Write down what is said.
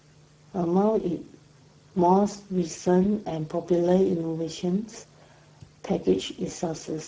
among it recent and popular innovations packaged its sauces